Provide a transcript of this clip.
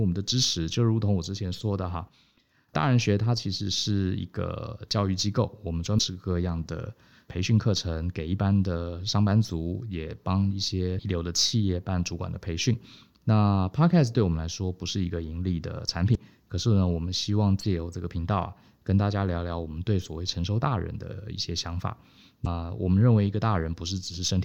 们的支持。就如同我之前说的哈，大人学它其实是一个教育机构，我们专式各样的培训课程，给一般的上班族，也帮一些一流的企业办主管的培训。那 Podcast 对我们来说不是一个盈利的产品，可是呢，我们希望借由这个频道跟大家聊聊我们对所谓成熟大人的一些想法。那我们认为一个大人不是只是身